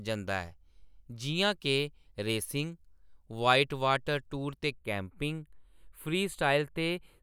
जंदा ऐ, जिʼयां के रेसिंग, वाइटवाटर टूर ते कैम्पिंग, फ्रीस्टाइल ते